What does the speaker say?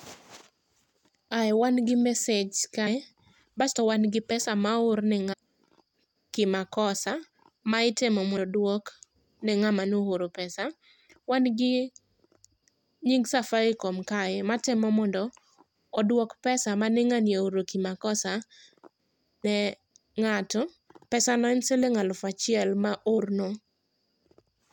Ai wan gi message kae, basto wan gi pesa ma oorne kimakosa ma itemo mondo odwok ne ng'ama ne ooro pesa. Wan gi nying Safaricom kae matemo mondo odwok pesa mane ng'ani ooro kimakosa ne ng'ato. Pesa no en siling' alufachiel ma oorno.